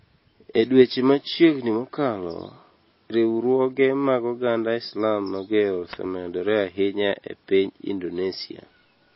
E dweche machiegni mokalo, riwruoge mag oganda Islam mager osemedore ahinya e piny Indonesia.